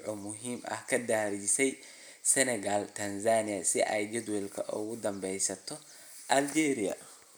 muhiim ah ka raadinaysa Senegal, Tanzania si ay jadwalka ugu dhameysato Algeria